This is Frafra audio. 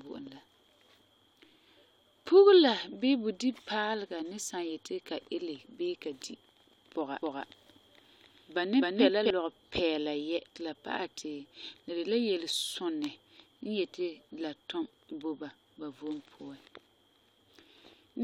bo e la. Pugela bii budibepaalega san yeti ka ele bii ka di pɔga, ba ni pɛ la lɔgepɛɛla yɛ' ti la pa'alɛ ti la de la yelesunɛ n yeti la tum bo ba ba vom puan.